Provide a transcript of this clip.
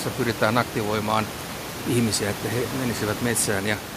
pyritään aktivoimaan ihmisiä, että he menisivät metsään ja